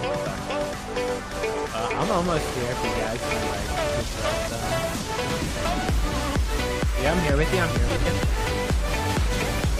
Uh, I'm almost here if you guys can like just rest uh, Yeah, I'm here with you, I'm here with